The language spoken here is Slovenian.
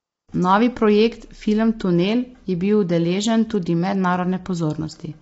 Novi projekt, film Tunel, je bil deležen tudi mednarodne pozornosti.